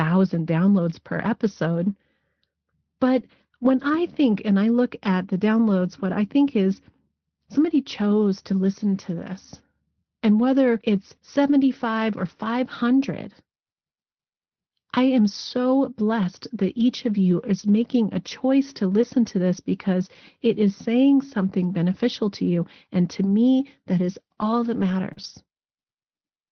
thousand downloads per episode. But when I think and I look at the downloads, what I think is somebody chose to listen to this. And whether it's 75 or 500, I am so blessed that each of you is making a choice to listen to this because it is saying something beneficial to you. And to me, that is all that matters.